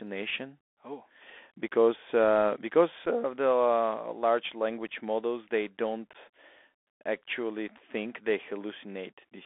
hallucination. Oh, because uh, because of the uh, large language models, they don't actually think; they hallucinate. This